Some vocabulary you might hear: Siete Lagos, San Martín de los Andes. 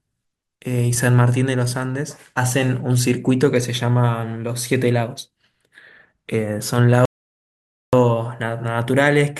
eh, y San Martín de los Andes hacen un circuito que se llaman los Siete Lagos. Eh, son lagos na- naturales que